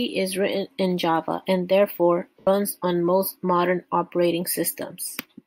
is written in Java and therefore runs on most modern operating systems.